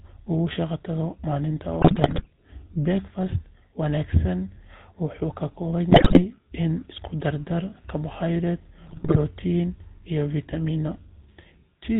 ugu shaqeeyo maalinta oo dhan. Breakfast wanaagsan wuxuu ka kooban yahay isku-darka karbohaydraytyo, borotiin, iyo fiitamiinno. Tea